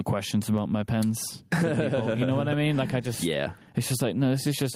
questions about my pens. People, you know what I mean? Like, I just yeah. It's just like no, this is just